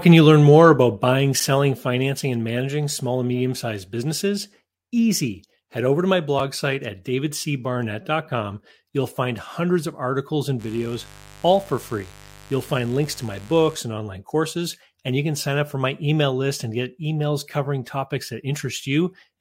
can you learn more about buying, selling, financing, and managing small and medium sized businesses? Easy Head over to my blog site at davidcbarnett.com. You'll find hundreds of articles and videos, all for free. You'll find links to my books and online courses, and you can sign up for my email list and get emails covering topics that interest you